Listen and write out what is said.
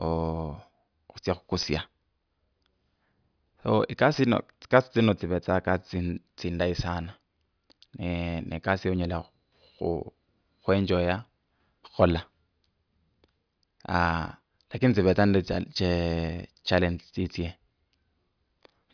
khutsia khukusia tsikasi tsino tsivetsanga tsindayi sana kekasi yonyela khwenjoya khukhola aaa lakini tsivetsanga nende tsichalengi tsitsi